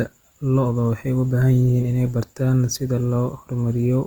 lo'da waxay u baahan yihiin inay bartaan sida loo horumariyo